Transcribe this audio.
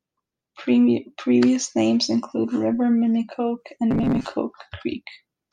Previous names included River Mimicoke and Mimicoke Creek.